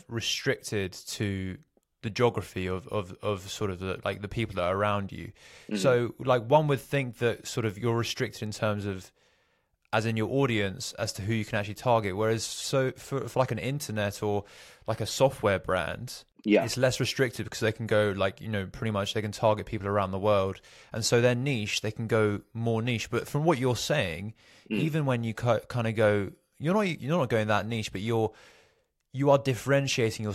restricted to the geography of of of sort of the, like the people that are around you. Mm-hmm. So like one would think that sort of you're restricted in terms of as in your audience as to who you can actually target. Whereas so for, for like an internet or like a software brand, yeah it's less restricted because they can go like you know pretty much they can target people around the world and so their niche they can go more niche but from what you're saying mm. even when you kind of go you're not you're not going that niche but you're you are differentiating